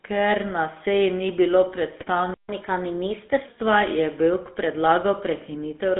Ker na seji ni bilo predstavnika ministrstva, je Bevk predlagal prekinitev